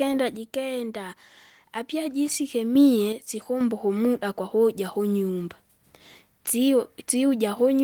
jikenda jikenda. Apia jisikemie sikumbuka umuda gwakuuja kunyumba. Sio siuja